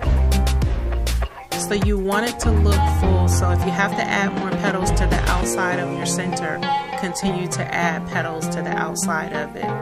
So you want it to look full. So if you have to add more petals to the outside of your center, continue to add petals to the outside of